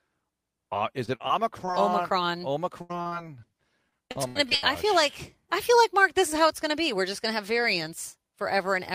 Uh, is it Omicron? Omicron. Omicron. It's oh going to be. Gosh. I feel like. I feel like Mark. This is how it's going to be. We're just going to have variants forever and